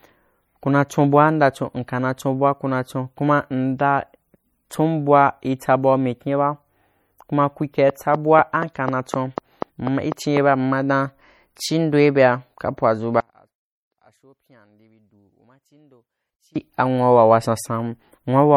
ku-kuna chon bua mnda chon n kana chon bua ku na chon kuma mnda chon bua i tsa bau mkyīm ba kuma kui kaí tsa bua an ka na chon i chin ye mma dan chi ndo ibea ka pwadʒu ba as-asho ndo ibea ka pwadʒu ba as asho pyīna mndi bī duu uma chī ndo chí nwua wuwa wasansan ndo chí nwua wuwa wasansan ndo chí nwua wuwa wasansan hun nwuawa